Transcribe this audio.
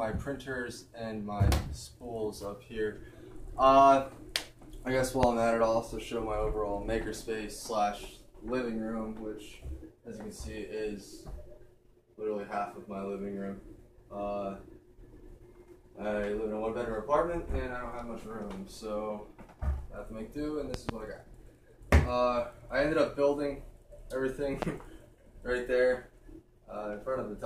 my printers and my spools up here. Uh, I guess while I'm at it, I'll also show my overall makerspace slash living room, which, as you can see, is literally half of my living room. Uh, I live in a one-bedroom apartment, and I don't have much room, so I have to make do, and this is what I got. Uh, I ended up building everything right there uh, in front of the